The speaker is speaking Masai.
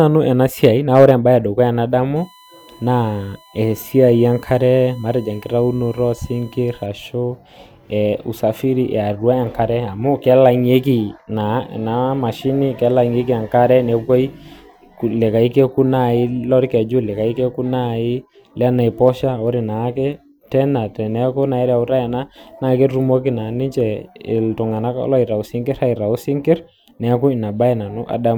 ena siai naa kadomu esiai e nkare enaa enkitayunoto oosinkir welangata enkare sii nepoi naaji likae kekun enaiposha nitayu isinkir neeku ina baye nanu aitadamu